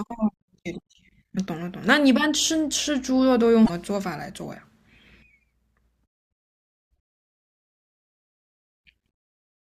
对嗯，懂了懂了。那你一般吃吃猪肉都用么做法来做呀？